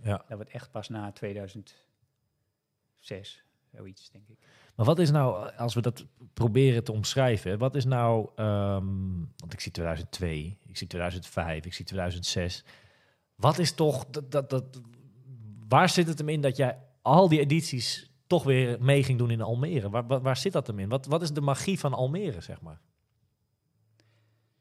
Ja. Dat werd echt pas na 2006 denk ik. Maar wat is nou, als we dat proberen te omschrijven, wat is nou, ehm, want ik zie 2002, ik zie 2005, ik zie 2006. Wat is toch, dat, dat, dat, waar zit het hem in dat jij al die edities toch weer mee ging doen in Almere? Waar, waar, waar zit dat hem in? Wat, wat is de magie van Almere, zeg maar?